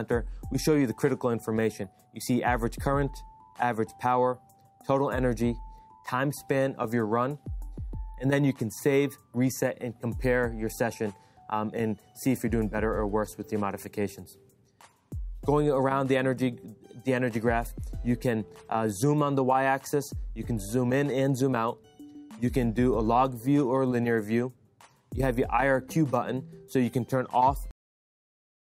counter, we show you the critical information. You see average current, average power, total energy, time span of your run, and then you can save, reset, and compare your session um, and see if you're doing better or worse with your modifications. Going around the energy, the energy graph, you can uh, zoom on the y-axis, you can zoom in and zoom out, you can do a log view or a linear view, you have your IRQ button so you can turn off